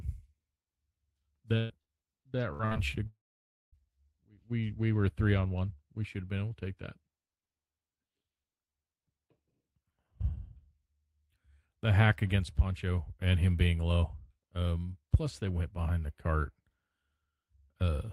That that Rein should have we we were three on one. We should have been able to take that. The hack against Poncho and him being low. Um, plus, they went behind the cart. Uh,